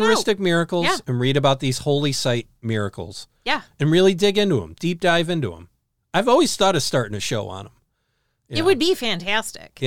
Eucharistic miracles yeah. and read about these holy site miracles. Yeah. And really dig into them, deep dive into them. I've always thought of starting a show on them. It would be fantastic.